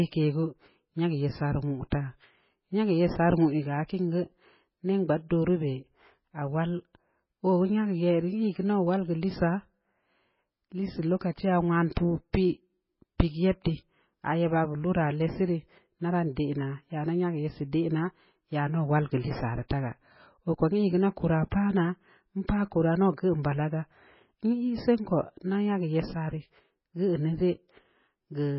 veke geu, nyageu yessa rii nwuu taa, nyeugeu yessa rii nwuu geu aah kiin geu, nen gbad doo ruu beh, aah wl oo gu, nyageu yeh n-ii ya gu, ndai wll geu lisii lokachi aah wn puu pii pig yeb dii, aah yeba beu lugaa leseu rii, nda ran de naa, ya nda nyageu yessi denaa, yan dauw wall geu lissa rri tagaa, oo ko nyii geunda koraa pah naa, npaah koraa pah naa, npaah koraa ndauw geun balagaa, n'ii sen ko, nda nyageu yessa rii, geun deu jeh, geu